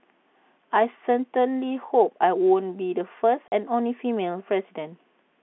I certainly hope I won't be the first and only female president